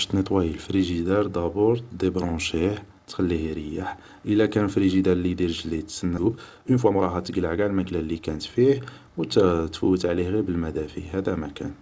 تنيطواي فريجيدار دابور ديبرونشيه وتخليه يريح يلا كان فريجيدار لي يدير جليد تسنى يدوب وتقلع قاع الماكلة لي كانت فيه وتفوت عليه غير بالماء دافي هدا مكان